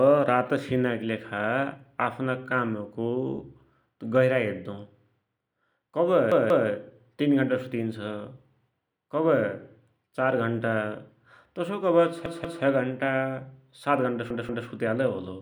रात सिनाकीलेखा आफ्ना कामको गहिराई हेद्दुँ, कभै तिन घण्टा सुतिन्छ, कभै चार घण्टा, तसो कभै छ घण्टा, सात घण्टा सुत्या लै होलो,